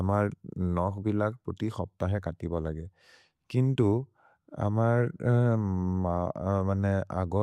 अमर् नक् विलग् पोति खप्त हे कतिब लगे। किन्तु अमर् अगर्